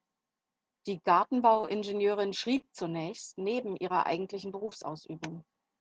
Die Gartenbau-Ingenieurin schrieb zunächst neben ihrer eigentlichen Berufsausübung.